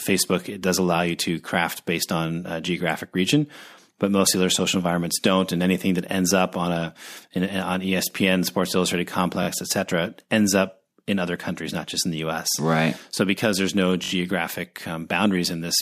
Facebook. It does allow you to craft based on uh, geographic region, but most other social environments don't. And anything that ends up on a in, on ESPN, Sports Illustrated complex, etc., ends up in other countries, not just in the US. Right. So, because there's no geographic um, boundaries in this